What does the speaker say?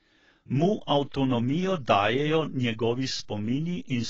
Mu avtonomijo dajejo njegovi spomini in